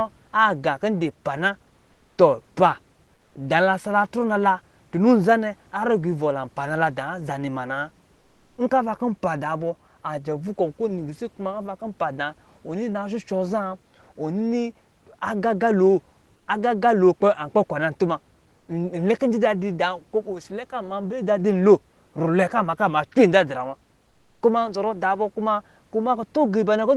agi pa kɔla dɔ si wa kɔ la dupa na tɔ pa tunu nza ne har gɔ ivɔ lai pa nala dawa zani ma nawa nkava kɔ npa da bɔ nkɔ na shisho za ɔm agagalo ankpɛ kwa nai tuma njidadi nza dadi lo osi lɛ ka ma nza dadi lo nwa kɔ adzi rulwe ka me cwen dadrawa nzɔrɔ da bɔ kuma kutu aqa banɛ kɔ